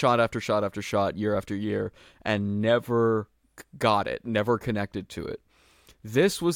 after shot after shot, year after year, and never got it, never connected to it. This was